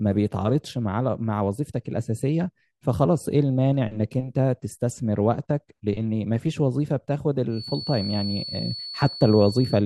ما بيتعارضش مع مع وظيفتك الأساسية فخلاص ايه المانع انك انت تستثمر وقتك لان ما فيش وظيفة بتاخد الفول تايم يعني آه، حتى الوظيفة اللي